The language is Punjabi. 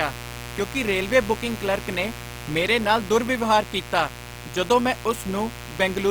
ਕਿਉਂਕਿ ਰੇਲਵੇ ਬੁਕਿੰਗ ਕਲਰਕ ਨੇ ਮੇਰੇ ਨਾਲ ਦੁਰਵਿਵਹਾਰ ਕੀਤਾ ਜਦੋਂ ਮੈ ਉਸ ਨੂੰ ਬੈਂਗਲੁਰੂ